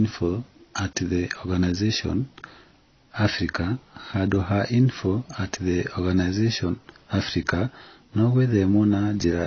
info@the organization. afrika handũ ha info@the organization. africa no gwĩthemwo na njĩra